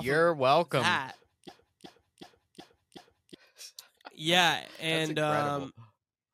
You're of welcome. That. yeah, and um